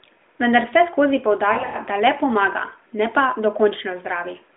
Vendar vseskozi poudarja, da le pomaga, ne pa dokončno zdravi.